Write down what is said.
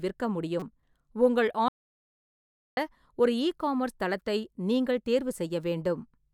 விற்க முடியும், உங்கள் ஒரு இ-காமர்ஸ் தளத்தை நீங்கள் தேர்வு செய்ய வேண்டும்.